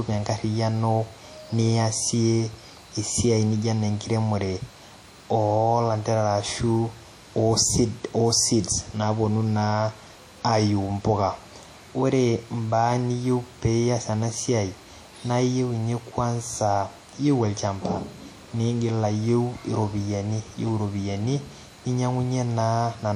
enkarriyiano niasie esiai nijio ena enkiremore oolanterera ashu oo seeds naaponu naa aaiu impuka, ore imbaa niyieu pee ias ena siai naa iyieu inye kwanza aa iyieu olchamba niigil ayieu iropiyiani iyieu iropiyiani ninyiang'unyie naa nena